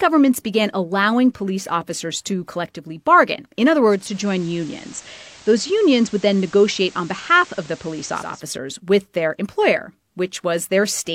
governments began allowing police officers to collectively bargain, in other words, to join unions. Those unions would then negotiate on behalf of the police officers with their employer, which was their state